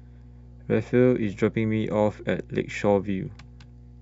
Rafe IS dropping Me off At Lakeshore View